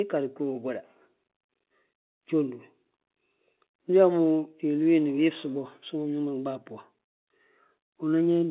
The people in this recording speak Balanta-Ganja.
wi gaade gtuugi gwoda, gjóondu. Ndu uyaa mo, diwiliin bii bsu bo, bsu ma biñaŋ ma nɓas bo, unan yaa